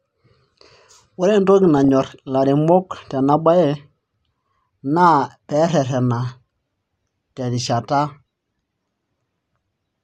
Ore entoki nanyorr ilairemok tena baye naa pee ererena terishata